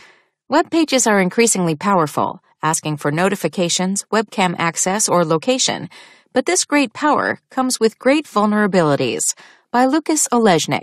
Web pages are increasingly powerful, asking for notifications, webcam access, or location. But this great power comes with great vulnerabilities. By Lucas Olejnik.